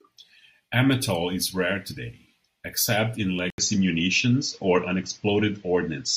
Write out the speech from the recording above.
Amatol is rare today, except in legacy munitions or unexploded ordnance.